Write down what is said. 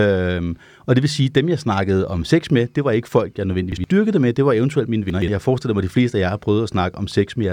Øhm, og det vil sige, at dem, jeg snakkede om sex med, det var ikke folk, jeg nødvendigvis dyrkede med, det var eventuelt mine venner. Jeg forestiller mig, at de fleste af jer har prøvet at snakke om sex med